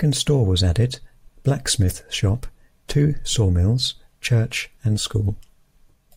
store was added, blacksmith shop, two sawmills, church and school.